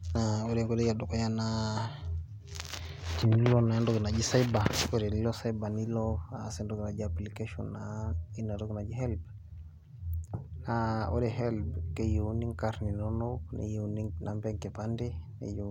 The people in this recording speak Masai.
naa ore enkoitoi edukuya naa ilo naa eweji